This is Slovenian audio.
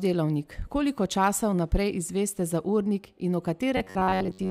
delavnik, koliko časa vnaprej izveste za urnik in v katere kraje letite